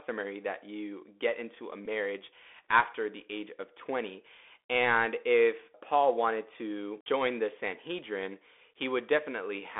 customary that you get into a marriage after the age of 20. And if Paul wanted to join the Sanhedrin, he would definitely